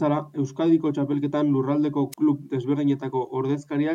bezala, Euskadiko txapelketan lurraldeko klub desberdinetako ordezkariak